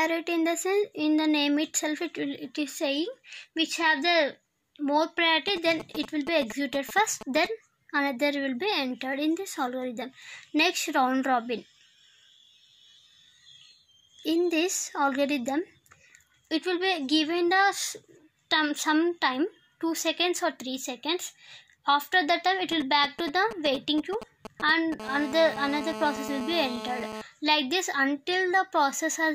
priority in the sense in the name itself it, will, it is saying which have the more priority then it will be executed first then another will be entered in this algorithm. Next round robin. In this algorithm, it will be given the some time 2 seconds or 3 seconds. After that time, uh, it will back to the waiting queue and another another process will be entered like this until the process has